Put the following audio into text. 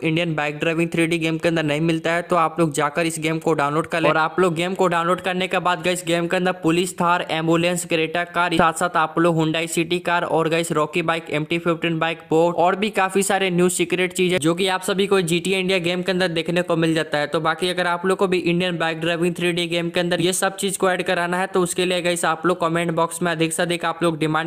Indian bike driving three game के अंदर नहीं मिलता है तो आप लोग जाकर इस गेम को डाउनलोड कर ले और आप लोग गेम को डाउनलोड करने के बाद गए इस गेम के अंदर police Thar ambulance Creta car साथ साथ आप लोग हुडाई सिटी का कार और गई Rocky bike M T fifteen bike board और भी काफी सारे न्यू सीक्रेट है जो कि आप सभी को जी इंडिया गेम के अंदर देखने को मिल जाता है तो बाकी अगर आप लोग को भी Indian bike driving three game के अंदर ये सब चीज को एड कराना है तो उसके लिए गई आप लोग कॉमेंट बॉक्स में अधिक से अधिक आप लोग डिमांड